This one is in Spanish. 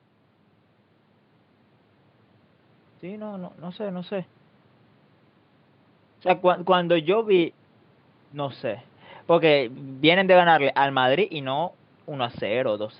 Sí, no, no, no sé, no sé. O sea, cua- cuando yo vi, no sé. Porque vienen de ganarle al Madrid y no uno a cero, dos